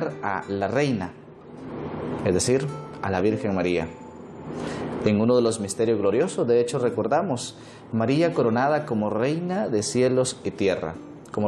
a la reina, es decir, a la Virgen María. En uno de los misterios gloriosos, de hecho, recordamos María coronada como reina de cielos y tierra como